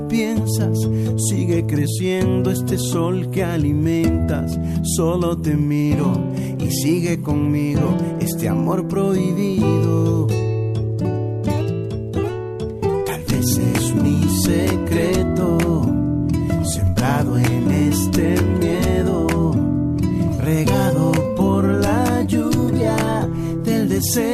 piensas. Sigue creciendo este sol que alimentas. Solo te miro y sigue conmigo este amor prohibido.